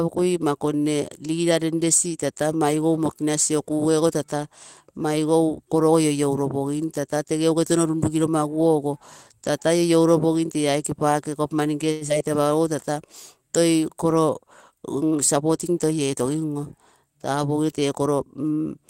apokui mma ako nne leader lenlesi aigou mokinasi oo kugego maigou korogo in inouro pogim tata tege touno tege touno lunruginomaguo ogo taa in inouropogi tee aike nnegere nke sait apagorohu toi koro supporting etoginoo tapuogino tee koro